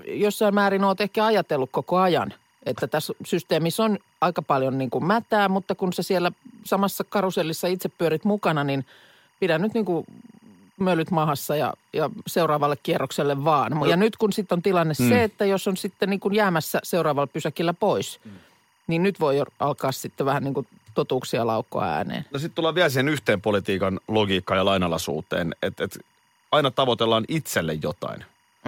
jossain määrin oot ehkä ajatellut koko ajan, että tässä systeemissä on aika paljon niin kuin mätää, mutta kun sä siellä samassa karusellissa itse pyörit mukana, niin pidän nyt niin kuin mölyt mahassa ja, ja seuraavalle kierrokselle vaan. Ja no. nyt kun sitten on tilanne mm. se, että jos on sitten niin kuin jäämässä seuraavalla pysäkillä pois mm. – niin nyt voi jo alkaa sitten vähän niin kuin totuuksia laukkoa ääneen. No sitten tullaan vielä siihen yhteen politiikan logiikkaan ja lainalaisuuteen, että et aina tavoitellaan itselle jotain.